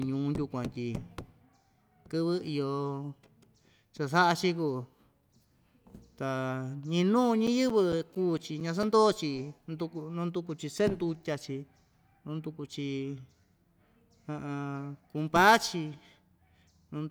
ñuu yukuan tyi kɨvɨ iyo cha‑sa'a‑chi kuu ta ñi‑nuu ñiyɨvɨ kuu‑chi ña sando‑chi nduku nanduku‑chi se'e ndutya‑chi nanduku‑chi kumpa‑chi